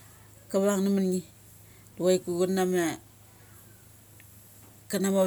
Kavung nam munge du chuaiku chan na ma, kana mi ava